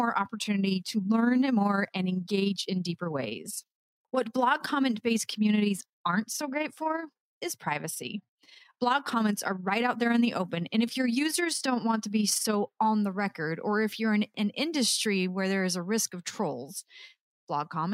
more opportunity to learn more and engage in deeper ways. What blog comment based communities aren't so great for is privacy. Blog comments are right out there in the open. And if your users don't want to be so on the record, or if you're in an industry where there is a risk of trolls, blog comments